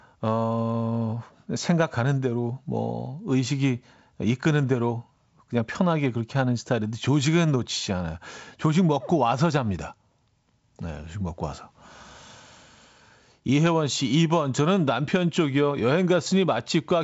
어, 생각하는 대로, 뭐, 의식이 이끄는 대로 그냥 편하게 그렇게 하는 스타일인데 조식은 놓치지 않아요. 조식 먹고 와서 잡니다. 네, 조식 먹고 와서. 이혜원 씨 2번 저는 남편 쪽이요. 여행 갔으니 맛집과